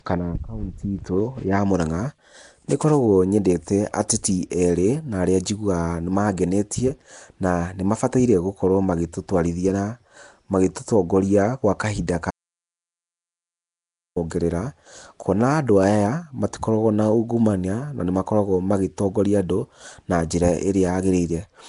kana kautĩ itũ ya Mũrang'a, nĩngoragwo nyendete ateti erĩ na arĩa njiguaga nĩ mangenetie na nĩbataire gũkorwo magĩtũtwarithia, magĩtũtongoria gwa kahinda kũmongerera kuona andũ aya matikoragwo na ungumania na nĩmakoragwo magĩtongoria andũ na njĩra ĩrĩa yagĩrĩire.